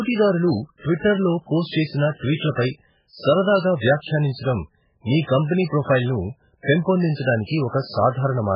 పోటీదారులు ట్విట్టర్ లో పోస్ట్ చేసిన ట్వీట్లపై సరదాగా వ్యాఖ్యానించడం మీ కంపెనీ ప్రొఫైల్ను పెంపొందించడానికి ఒక సాధారణ